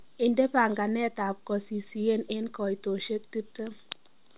inde panganet ab kosisiyen en koitosyek tiptem